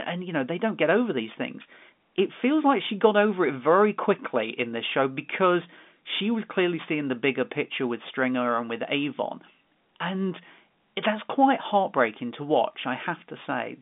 and, and you know they don't get over these things. It feels like she got over it very quickly in this show because she was clearly seeing the bigger picture with Stringer and with Avon, and that's quite heartbreaking to watch. I have to say